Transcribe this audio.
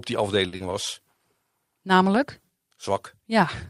die afdeling was. Namelijk? Zwak. Ja,